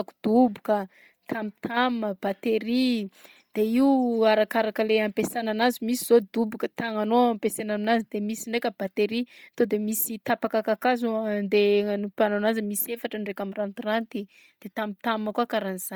doboka, tam-tam, batery. De io arakaraka le ampiasana anazy, misy zao doboka tagnanao ampiasaina aminazy de misy ndraika batery to de misy tapaka kakazo andeha agnanipohanao azy, misy efatra ndraika mirantiranty de tam-tam koa karahan'zany.